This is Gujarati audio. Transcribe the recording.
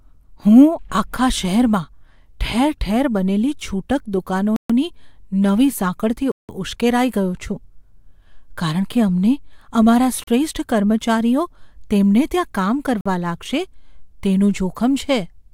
હું આખા શહેરમાં ઠેર ઠેર બનેલી છૂટક દુકાનોની નવી સાંકળથી ઉશ્કેરાઈ ગયો છું, કારણ કે અમને અમારા શ્રેષ્ઠ કર્મચારીઓ તેમના ત્યાં કામ કરવા લાગશે, તેનું જોખમ છે.